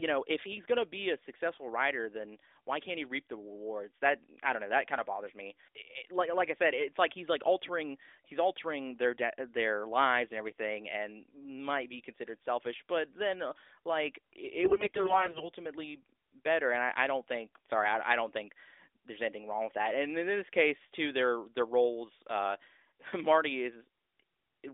you know, if he's gonna be a successful writer, then why can't he reap the rewards? That I don't know. That kind of bothers me. It, like like I said, it's like he's like altering he's altering their de- their lives and everything, and might be considered selfish. But then, uh, like, it would make their lives ultimately better. And I, I don't think. Sorry, I, I don't think there's anything wrong with that. And in this case, too, their their roles. Uh, Marty is